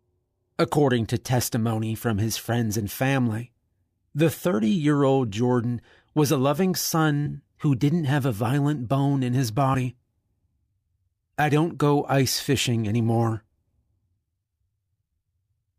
According to testimony from his friends and family, the 30 year old Jordan was a loving son who didn't have a violent bone in his body. I don't go ice fishing anymore.